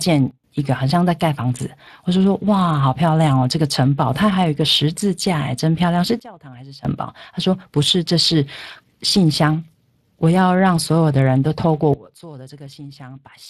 建一个，好像在盖房子，我就说哇，好漂亮哦，这个城堡，它还有一个十字架，哎，真漂亮，是教堂还是城堡？他说不是，这是信箱。我要让所有的人都透过我做的这个信箱，把